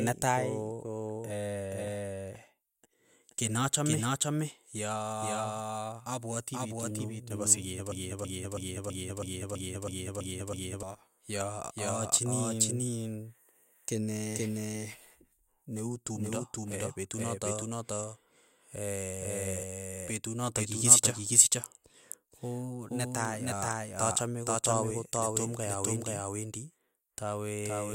netai ko kiy nachame ya apwati petutnyu nepo siket ya aachini in kene ne uu tumto petut notok petut notok kikisicho, ko uu netai a tachame kotawe letomkai awendi, tawe